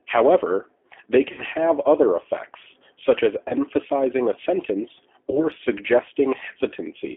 However, they can have other effects, such as emphasizing a sentence, or suggesting hesitancy.